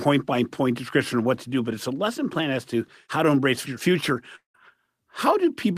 point by point description of what to do, but it's a lesson plan as to how to embrace your future. How do people